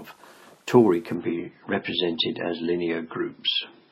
tori can be represented as linear groups.